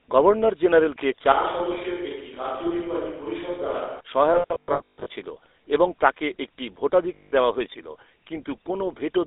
Governor জেনারেলকে চার সদস্যের একটি কার্যনির্বাহী পরিষদ দ্বারা সহায়তা করার কথা ছিল এবং তাকে একটি ভোটাধিকার দেওয়া হয়েছিল। কিন্তু কোনও ভেটো